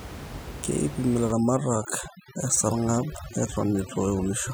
keipim ilaramatak esarngab eton etu eunisho